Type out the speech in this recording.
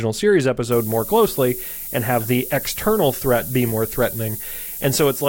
series episode more closely and have the external threat be more threatening and so it's